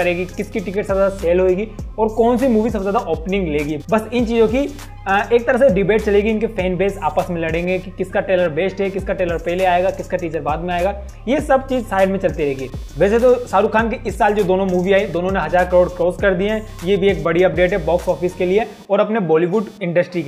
करेगी किसकी टिकट सबसे ज़्यादा सेल होगी और कौन सी मूवी सबसे ज़्यादा ओपनिंग लेगी बस इन चीज़ों की एक तरह से डिबेट चलेगी इनके फैन बेस आपस में लड़ेंगे कि किसका टेलर बेस्ट है किसका टेलर पहले आएगा किसका टीचर बाद में आएगा ये सब चीज़ साइड में चलती रहेगी वैसे तो शाहरुख खान की इस साल जो दोनों मूवी आई दोनों ने हज़ार करोड़ क्रॉस कर दिए हैं ये भी एक बड़ी अपडेट है बॉक्स ऑफिस के लिए और अपने बॉलीवुड इंडस्ट्री